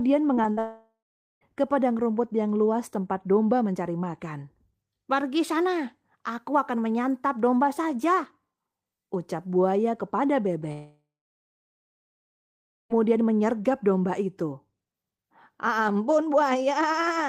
mengantar ke padang rumput yang luas tempat domba mencari makan. Pergi sana, aku akan menyantap domba saja, ucap buaya kepada bebek. kemudian menyergap domba itu. Ampun buaya,